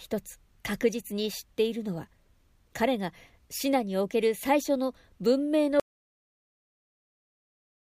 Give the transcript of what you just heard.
一つ確実に知っているのは彼がシナにおける最初の文明の